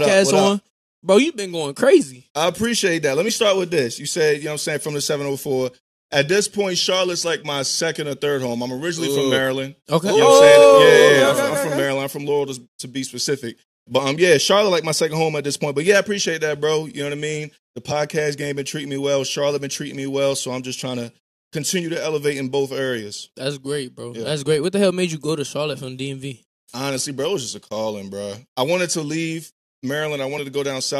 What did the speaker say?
podcast what up, what on. Bro, you've been going crazy. I appreciate that. Let me start with this. You said, you know I'm saying, from the 704. At this point, Charlotte's like my second or third home. I'm originally Ooh. from Maryland. Okay. You know what I'm saying? Oh, yeah, yeah, yeah. Okay, I'm, okay, from okay. Maryland. I'm from Laurel to, to be specific. But um, yeah, Charlotte like my second home at this point. But yeah, I appreciate that, bro. You know what I mean? the podcast game been treating me well. Charlotte been treating me well. So I'm just trying to continue to elevate in both areas. That's great, bro. Yeah. That's great. What the hell made you go to Charlotte from DMV? Honestly, bro, it was just a calling, bro. I wanted to leave Maryland. I wanted to go down south.